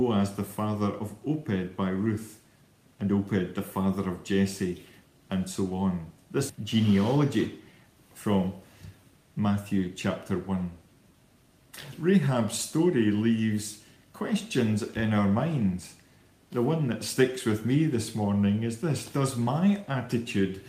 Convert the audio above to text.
Boaz the father of Obed by Ruth, and Obed the father of Jesse, and so on. This genealogy from Matthew chapter 1. Rahab's story leaves questions in our minds. The one that sticks with me this morning is this Does my attitude